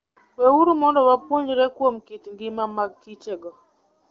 Weuru mondo wapuonjre kuom kit ngima magkichogo.